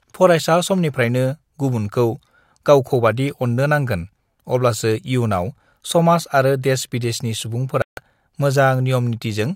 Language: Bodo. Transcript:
फरायसा समनिफ्रायनो गुबुनखौ गावखौबादि अननो नांगोन अब्लासो इयुनाव समाज आरो देश बिदेशनि सुबुंफोरा मोजां नियम नितीजों